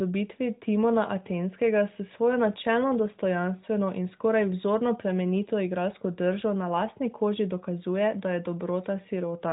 upodobitvi Timona Atenskega s svojo načelno dostojanstveno in skoraj vzorno plemenito igralsko držo na lastni koži dokazuje, da je dobrota sirota.